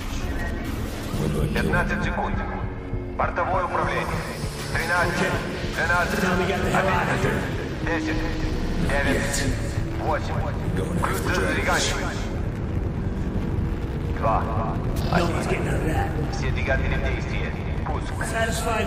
15 секунд. Бортовое управление. 13, 12, 11, 10, 9, 8. Плюс разрегачивание. 2, 1. Все двигатели в действии. Пуск.